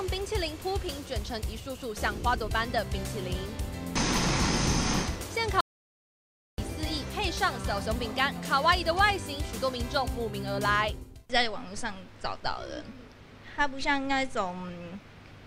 冰淇淋铺平，卷成一束束像花朵般的冰淇淋。现烤四溢，配上小熊饼干，卡哇伊的外形，许多民众慕名而来。在网上找到了，它不像那种